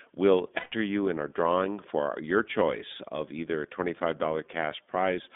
we'll enter you in our drawing for your choice of either a $25 cash prize